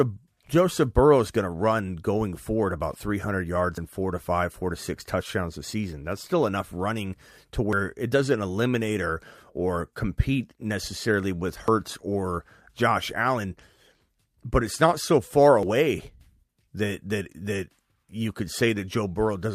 Joseph Burrow is going to run going forward about 300 yards and four to five, four to six touchdowns a season. That's still enough running to where it doesn't eliminate or, or compete necessarily with Hurts or Josh Allen, but it's not so far away that that that you could say that Joe Burrow doesn't